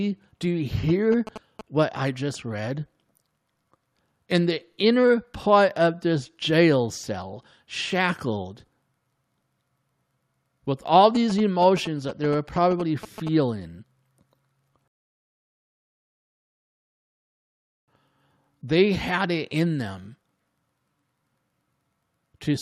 Do you hear what I just read? In the inner part of this jail cell, shackled with all these emotions that they were probably feeling, they had it in them to